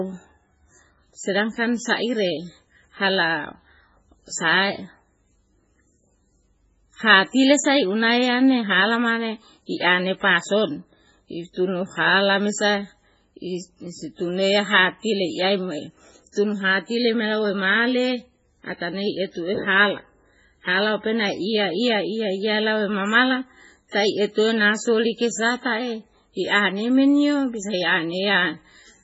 sedangkan saire hala hatile sai unayane hala mane i ane pason i tunu hala mesa isitunie hati leyai me tun hati leme wemale le ataneie etu la hala. hala utune iya iya iya la yaomamala tai etunasuleke zata e i ainemen yo bisa i annea